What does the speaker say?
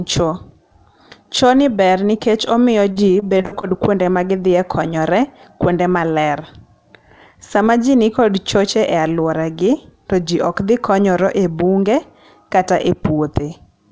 choo. Chooni ber nikech omiyo ji bedo kod kuonde ma gidhie konyore, kuonde maler. Sama ji ni kod choche e alwora gi, to ji okdhi konyore e bunge, kata e puothe.